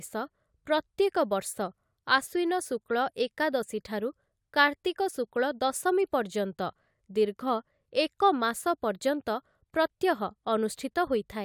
ବେଶ ପ୍ରତ୍ୟେକ ବର୍ଷ ଆଶ୍ୱିନ ଶୁକ୍ଳ ଏକାଦଶୀଠାରୁ କାର୍ତ୍ତିକ ଶୁକ୍ଳ ଦଶମୀ ପର୍ଯ୍ୟନ୍ତ, ଦୀର୍ଘ ଏକମାସ ପର୍ଯ୍ୟନ୍ତ ପ୍ରତ୍ୟହ ଅନୁଷ୍ଠିତ ହୋଇଥାଏ ।